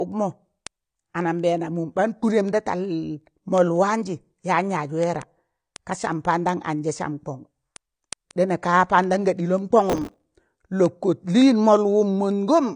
ụkmọ anambẹẹna mụm baan kụdẹm da tal ana mọl waanjị yaan yaz wẹẹra ka sam pandan ka ɗịlọm kọngụm lọk kọt lịịn mọlwụm mọnd gọm,